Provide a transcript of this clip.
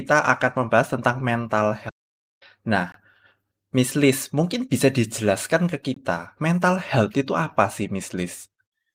kita akan membahas tentang mental health. Nah, Miss Liz, mungkin bisa dijelaskan ke kita, mental health itu apa sih Miss Liz?